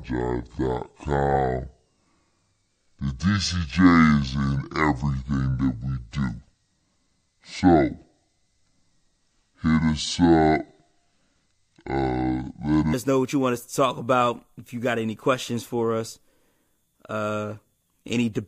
DEFCONJive.com. The DCJ is in everything that we do. So hit us up. Uh, let us know what you want us to talk about. If you got any questions for us, uh, any